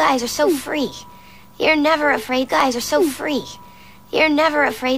guys are so hmm. free. You're never afraid guys are so hmm. free. You're never afraid.